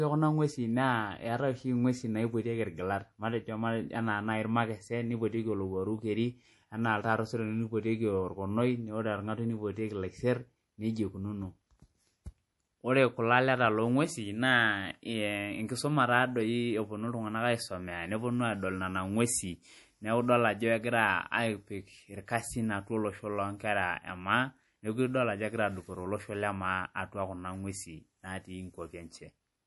oo kuna ng'uesin naa eetae oshii ing'wesin naipotieki irgilat matejo enaa nai irmakesen neipotieki olowuarru keri, anaa iltaarro osero neipotieki orkoni, ore orng'atuny neipotieki ilaiser nejia eikununo ore kulo aleta loo ng'uesin naa enkisuma taa dooii eponu iltung'anak aisomea, neponu aadol nena ng'uesi neeku idol ajo kegira ipik irkasin atua olosho loo inkera emaa, neeku idol ajo kegira adupore tolosho lemaa atua kuna ng'uesi naati atua inkwapi enye.